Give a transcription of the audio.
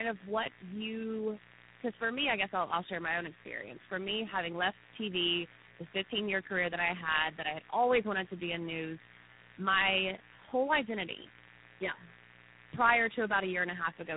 of what you? Because for me, I guess I'll, I'll share my own experience. For me, having left TV, this 15 year career that I had, that I had always wanted to be in news, my whole identity yeah prior to about a year and a half ago,